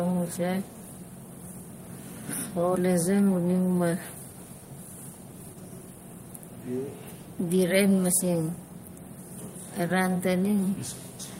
masei xuning ma, di rain masing a ran taning